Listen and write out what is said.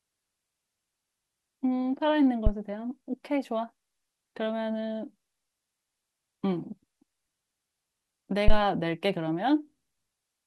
음. 음, 살아있는 것에 대한? 오케이, 좋아. 그러면은, 음, 내가 낼게, 그러면.